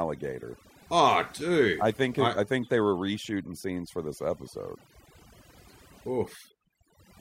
alligator. Oh, dude. I think it, I, I think they were reshooting scenes for this episode. Oof.